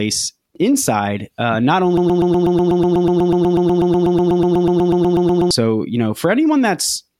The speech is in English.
place inside, uh, not only So, you know, for anyone that's